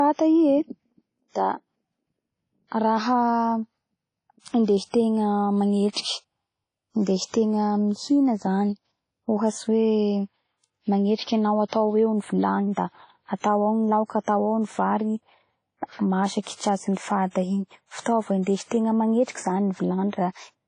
fata i e da raha indesitegna magnetriky indesitegna mihina zany ohatsy hoe magnetriky anao atao o ny vilany atao eo ny laoky atao eo ny vary masaky i tratsiny fata igny fitaova indesitegna magnetriky zany la